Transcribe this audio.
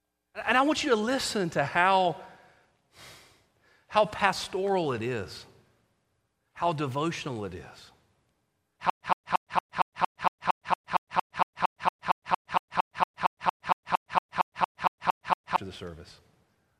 And I want you to listen to how, how pastoral it is, how devotional it is how after the service.